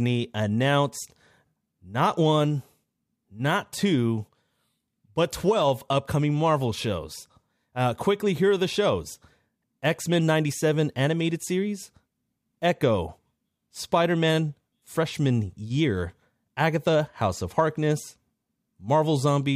Disney announced not one, not two, but 12 upcoming Marvel shows. Uh, quickly, here are the shows X Men 97 animated series, Echo, Spider Man freshman year, Agatha House of Harkness, Marvel Zombies,